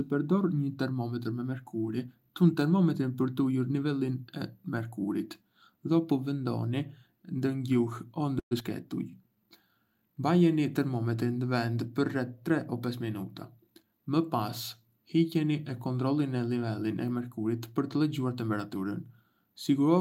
përdor një termometër me merkuri, tund termometrin për të ulur nivelin e mercurit, dhopu vendoni ndën gjuhë o ndë sqetull. Mbajeni termometrin ndë vend për rreth tre-pes minuta. Më pas, hiqeni e kontrolloni nivelin e mercurit për të lexuar temperaturën. Sigurohu